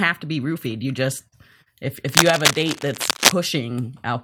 have to be roofied you just if if you have a date that's pushing